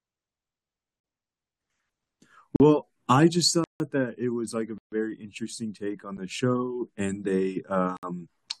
Well, I just thought that it was like a very interesting take on the show and they um